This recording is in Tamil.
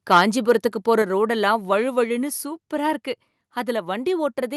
காஞ்சிபுரத்துக்கு போற ரோடெல்லாம் வழுவழுனு சூப்பரா இருக்கு, அதுல வண்டி ஒட்டுறதே